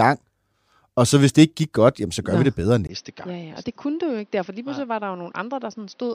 gang. Og så hvis det ikke gik godt, jamen, så gør ja. vi det bedre næste gang. Ja, ja, og det kunne du jo ikke der, for Lige pludselig var der jo nogle andre, der sådan stod,